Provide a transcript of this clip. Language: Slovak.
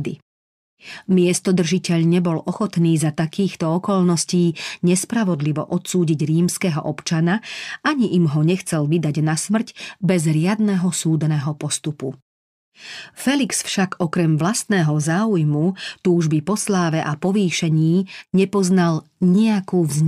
Miestodržiteľ nebol ochotný za takýchto okolností nespravodlivo odsúdiť rímskeho občana, ani im ho nechcel vydať na smrť bez riadného súdneho postupu. Felix však okrem vlastného záujmu, túžby po sláve a povýšení nepoznal nejakú